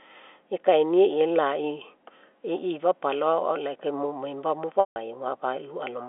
Ekainia e'i ifa apala ao lai kai member mo fagagai afa e'u alomafu